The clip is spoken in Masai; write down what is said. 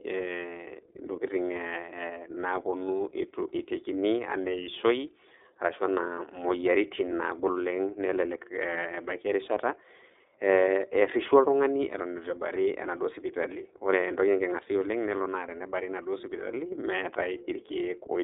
eh ntokitin eh naponu eitu eitekini enaa eishoi, arashu enaa moyiaritin naagol oleng',nelelek ebaiki erishata eh errishu oltung'ani eton eitu ebari enaduo sipitali. Ore entoki enking'asia oleng',kelo naa tenebari naaduo sipitalini meetai irkeek